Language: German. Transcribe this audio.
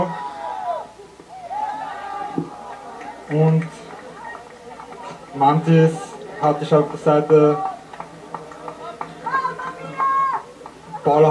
Und Mantis hatte ich auf der Seite. Baller